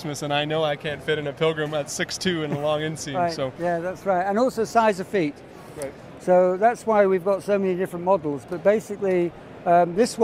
Christmas, and I know I can't fit in a Pilgrim at 6'2 and a long inseam. right. So yeah, that's right, and also size of feet. Right. So that's why we've got so many different models. But basically, um, this